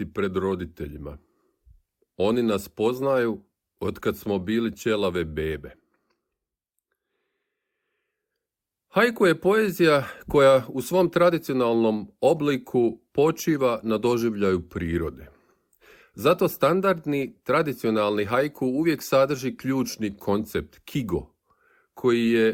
pred roditeljima. Oni nas poznaju kad smo bili ćelave bebe. Hajku je poezija koja u svom tradicionalnom obliku počiva na doživljaju prirode. Zato standardni, tradicionalni hajku uvijek sadrži ključni koncept kigo, koji je